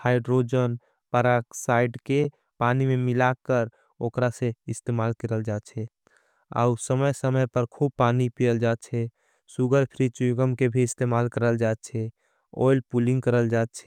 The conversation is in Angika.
Hydrogen peroxide. के पानी में मिलाकर उकरा से इस्तेमाल करल जाएच्छे। आउ समय समय पर खुब पानी पीरल जाएच्छे सुगर फ्रीच। विगम के भी इस्तेमाल करल जाएच्छे ओयल पूलिंग करल। जाएच्छे